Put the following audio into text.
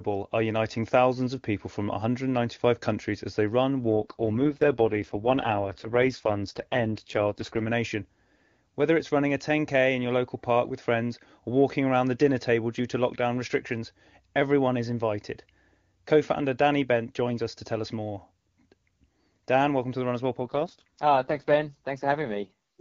Global are uniting thousands of people from 195 countries as they run, walk, or move their body for one hour to raise funds to end child discrimination. Whether it's running a 10k in your local park with friends or walking around the dinner table due to lockdown restrictions, everyone is invited. Co founder Danny Bent joins us to tell us more. Dan, welcome to the Runners World podcast. Uh, thanks, Ben. Thanks for having me